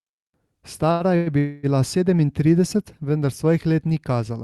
Stara je bila sedemintrideset, vendar svojih let ni kazala.